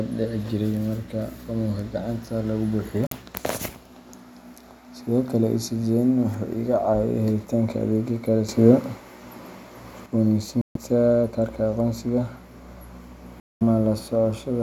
dhici jiray marka foomamka gacanta lagu buuxiyo. Sidoo kale, eCitizenka wuxuu iga caawiyay helitaanka adeegyo kale sida cusboonaysiinta kaarka aqoonsiga ama la socoshada